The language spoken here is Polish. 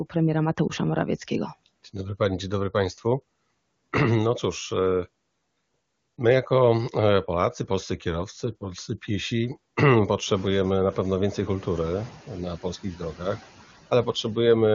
premiera Mateusza Morawieckiego? Dzień dobry dzień dobry państwu. No cóż, e, my jako e, Polacy, polscy kierowcy, polscy piesi potrzebujemy na pewno więcej kultury na polskich drogach, ale potrzebujemy